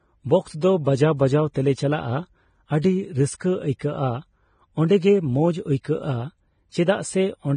Box ᱫᱚ ᱵᱟᱡᱟᱣᱼᱵᱟᱡᱟᱣ ᱛᱮᱞᱮ ᱪᱟᱞᱟᱜᱼᱟ᱾ ᱟᱹᱰᱤ ᱨᱟᱹᱥᱠᱟᱹ ᱟᱹᱭᱠᱟᱹᱜᱼᱟ᱾ ᱚᱸᱰᱮ ᱜᱮ ᱢᱚᱸᱡ ᱟᱹᱭᱠᱟᱹᱜᱼᱟ᱾ ᱪᱮᱫᱟᱜ ᱥᱮ ᱚᱸᱰᱮ